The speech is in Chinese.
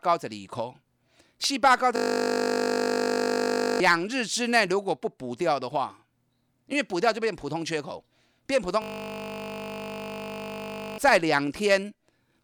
高这里空。细八高的两日之内如果不补掉的话，因为补掉就变普通缺口，变普通再两天，